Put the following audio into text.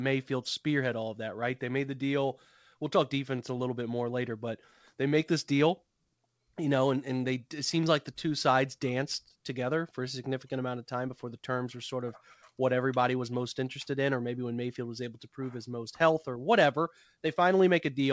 Mayfield spearhead all of that, right? They made the deal. We'll talk defense a little bit more later, but they make this deal, you know, and, and they it seems like the two sides danced together for a significant amount of time before the terms were sort of what everybody was most interested in, or maybe when Mayfield was able to prove his most health or whatever. They finally make a deal.